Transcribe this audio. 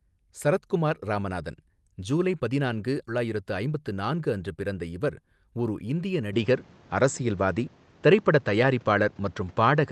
சரத்குமார் ராமநாதன், ஜூலை பதினான்கு, தொள்ளாயிரத்து ஐம்பத்து நான்கு அன்று பிறந்த இவர் ஒரு இந்திய நடிகர், அரசியல்வாதி, திரைப்பட தயாரிப்பாளர் மற்றும் பாடகர்